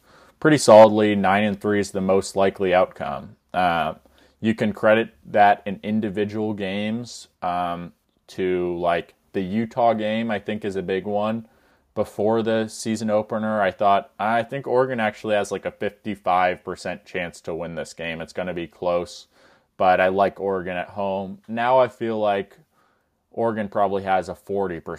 pretty solidly. Nine and three is the most likely outcome. Uh, you can credit that in individual games um, to like the Utah game. I think is a big one. Before the season opener, I thought I think Oregon actually has like a 55% chance to win this game. It's going to be close, but I like Oregon at home. Now I feel like Oregon probably has a 40%